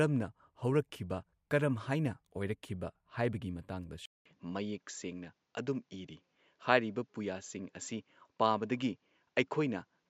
ꯀꯔꯝꯅ ꯍꯧꯔꯛꯈꯤꯕ ꯀꯔꯝꯍꯥꯏꯅ ꯑꯣꯏꯔꯛꯈꯤꯕ ꯍꯥꯏꯕꯒꯤ ꯃꯇꯥꯡꯗꯁꯨ ꯃꯌꯦꯛ ꯁꯦꯡꯅ ꯑꯗꯨꯝ ꯏꯔꯤ ꯍꯥꯏꯔꯤꯕ ꯄꯨꯌꯥꯁꯤꯡ ꯑꯁꯤ ꯄꯥꯕꯗꯒꯤ ꯑꯩꯈꯣꯏꯅ